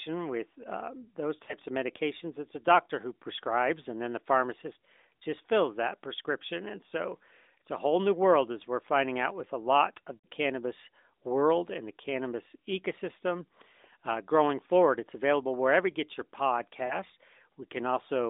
with uh, those types of medications, it's a doctor who prescribes, and then the pharmacist just fills that prescription. And so it's a whole new world, as we're finding out with a lot of cannabis world and the cannabis ecosystem. Uh, growing forward, it's available wherever you get your podcasts. We can also